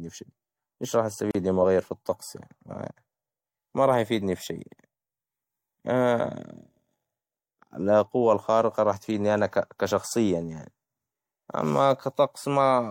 في شيء، وش راح استفيد لما اغير في الطقس يعني؟ ما راح يفيدني في شي، عل- قوة الخارقة راح تفيدني أنا ك- كشخصياً يعني، أما ك طقس، ما-